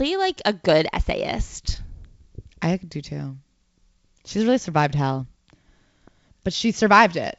like a good essayist. I do too. She's really survived hell. But she survived it.